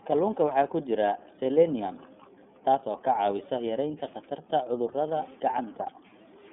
Kalluunka waxaa ku jira selenium, taas oo ka caawisa yaraynta khatarta cudurada gacanta.